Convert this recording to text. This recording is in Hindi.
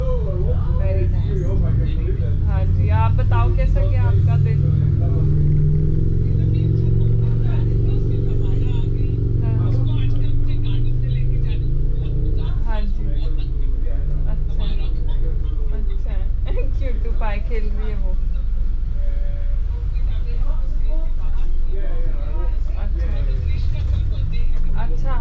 है वेरी नाइस हाँ जी आप बताओ कैसा क्या आपका दिन